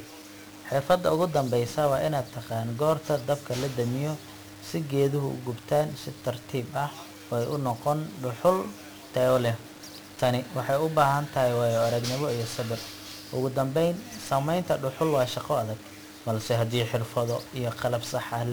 Xirfadda ugu dambeysa waa inaad taqaan goorta dabka la damiyo si geeduhu u gubtaan si tartiib ah oo ay u noqon dhuxul tayo leh. Tani waxay u baahan tahay waayo-aragnimo iyo sabir. Ugu dambeyn, samaynta dhuxul waa shaqo adag, balse haddii xirfado iyo qalab sax ah la